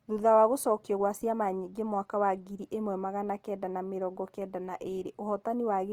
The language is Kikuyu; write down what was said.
Thutha wa gũcokio gwa-ciama nyingĩ mwaka wa ngiri ĩmwe magana kenda na mirongo kenda na-ĩrĩ ũhotani wa